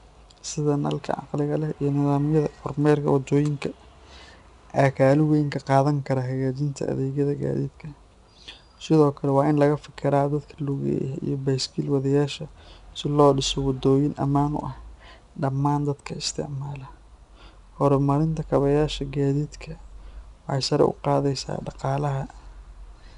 sida nalalka caqliga leh iyo nidaamyada kormeerka wadooyinka ayaa kaalin weyn ka qaadan kara hagaajinta adeegyada gaadiidka. Sidoo kale waa in laga fikiraa dadka lugeeya iyo baaskiil wadeyaasha si loo dhiso waddooyin ammaan u ah dhammaan dadka isticmaala. Horumarinta kabayaasha gaadiidka waxay sare u qaadaysaa dhaqaalaha,